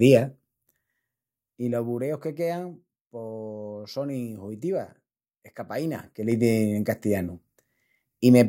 días. I los bureus que quean pos sonin huitivas, escapaínas que l'izin en castillanu. I me